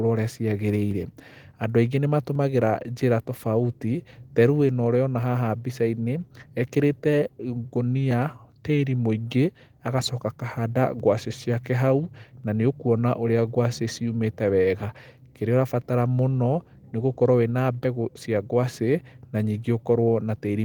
ũrĩa kwagĩrĩire, andũ aingĩ nĩ matũmagĩra njĩra tofauti, tarĩu ĩno ũrona haha mbica-inĩ, ekĩrĩte ngũnia tĩri mũingĩ, agacoka akahanda gwacĩ ciake hau, na nĩ ũkuona ũrĩa ngwacĩ ciumĩte wega, kĩrĩa ũrabatara mũno, nĩ gũkorwo wĩna mbegũ cia ngwacĩ, na nyingĩ ũkorwo na tĩri